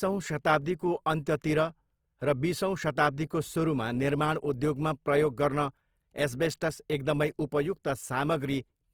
शताब्दीको अन्त्यतिर र बिसौँ शताब्दीको सुरुमा निर्माण उद्योगमा प्रयोग गर्न एस्बेस्टस एकदमै उपयुक्त सामग्री